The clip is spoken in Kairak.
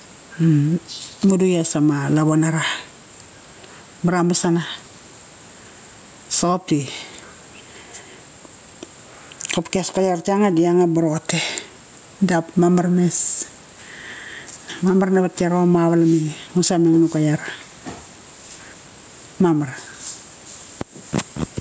Madu i as ama lavo nara. Ba ra masana. Soqop di qopkias ka iar yanga di yanga ba roqote. Dap mamar mes. Mamar navat yarom ma qavalam ingu sameng na gua iar. Mamar.